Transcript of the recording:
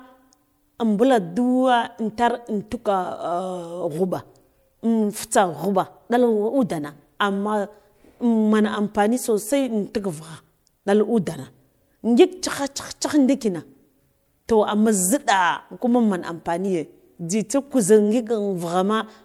ambulaɗuwa intar intura ghuba in futsa ghuba ɗal udena amna men ampani sosai untuk vuha ɗal udena ngik chkha chkha chkha ndikina foh amma zhiɗa kuma man ampani ye jzitsa kuzhe ngik in vugha ma